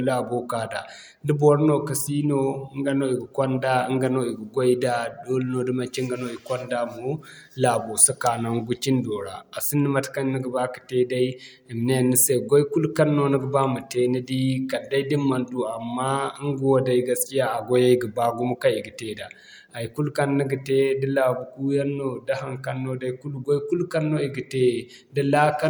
laabo ka da, da bor no ka siino ɲga no i ga konda ɲga no i ga goy da, doole no da manci ɲga no i konda mo laabo si ka naŋgu cindo ra a sinda matekaŋ ni ga ba ka te day i ma ne ni se goy kulu kaŋ no ni ga ba mate ni di kala day da ni man du wa. Amma ɲgawo day gaskiya a gwayay ga baa gumo kaŋ i ga te da haikulu kaŋ ni ga te da manci laabu kuu yaŋ no da haŋkaŋ no day kulu goy kulu kaŋ i ga te da laaka